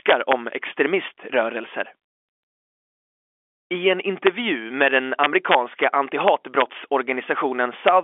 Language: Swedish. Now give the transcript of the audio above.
forskar om extremiströrelser. I en intervju med den amerikanska antihatbrottsorganisationen Southern